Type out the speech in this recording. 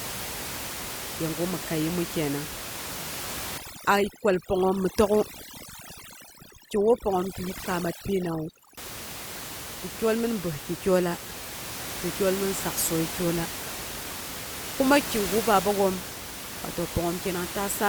yegu mi kəiemu kenang. A kwal pangngoom mi tək'u, kigu pangngoom ti yit kaamat pyinawu, ti kyol min saksoii kyola, kum kigu babagoom watau pangngoom kenang ta saam